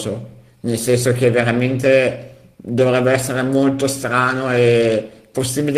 nel senso che veramente dovrebbe essere molto strano e possibile